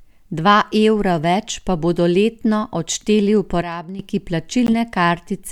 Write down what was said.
Dva evra več pa bodo letno odšteli uporabniki plačilne kartice